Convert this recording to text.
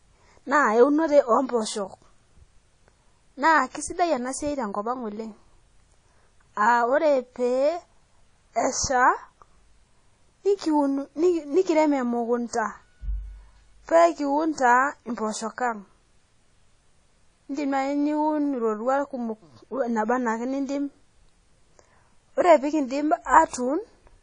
naa eunore omposhok ,keisidai ena siai tenkopang oleng ,ore pee esha nikirem emukunta paa ekiun taa mpooshok ang ,indim naaji nuin roruat kumok naaba ake enaa nindim. ore pee kindip aatun